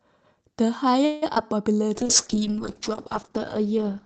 the higher unpopular the scheme was dropped after A year